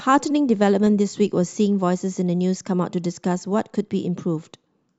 heartening development this week was seeing voices in the news come out to discuss what could be improved